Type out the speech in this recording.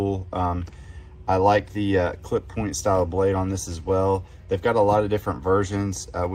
cool. Um, I like the uh, clip point style blade on this as well. They've got a lot of different versions. Uh,